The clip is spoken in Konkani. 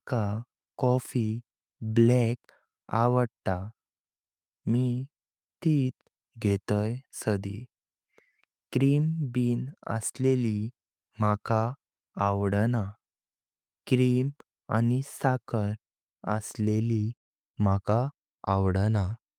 माका कॉफी ब्लैक आवडता मी तीत घेताय़ साडी। क्रीम बिन असलिली माका आवडना। क्रीम आनि साखर असलिली माका आवडना।